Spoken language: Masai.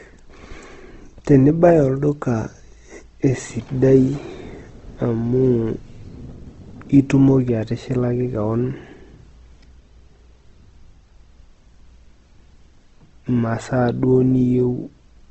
Tenibaya olduka esidai amuu itumoki atishilaki keon masaa duo niyeu